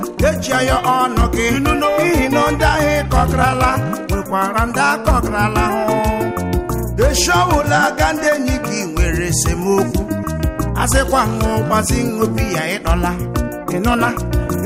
eji ya ọnụ gị n'ihi na ndị ahụ ịkọgarala nwekwara ndị akọgarala hụ deshọwụla aga ndị enyi gị nwere esemokwu asịkwa ṅụ gbazi ṅụ biya ịnọla ịnọla